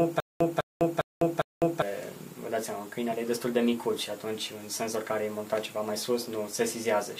care, vă dați seama, câinele e destul de micuț și atunci un senzor care e montat ceva mai sus nu se sesizează